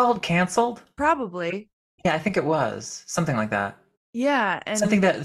called canceled probably yeah i think it was something like that yeah and something that